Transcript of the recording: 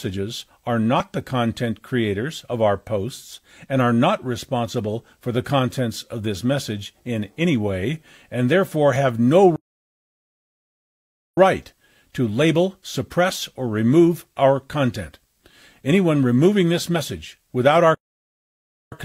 messages are not the content creators of our posts and are not responsible for the contents of this message in any way, and therefore have no right to label, suppress, or remove our content. Anyone removing this message without our